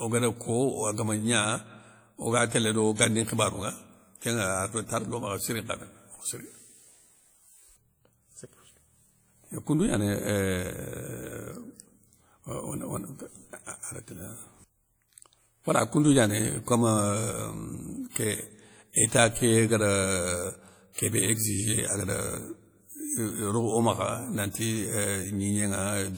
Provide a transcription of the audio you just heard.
ogar ko, agama gna oga télé do gani nkhibarounŋa, kénŋa are retar lo makha siri nkha méné mokho siri. Yo koundou gnani one arréténa. Wala koundou gnani kom état ké guada kébé éguzigé agada ro omakha nanti gnigné nŋa